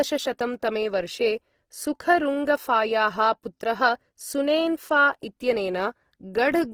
सप्तदशशतं तमे वर्षे सुखरुङ्गफायाः पुत्रः सुनेन्फा इत्यनेन गढगांव